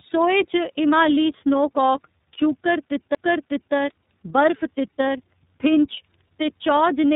सोहे च हिमालयी स्नोकाक, चूकर तित्तर, बर्फ तित्तर, फिंच ते चौ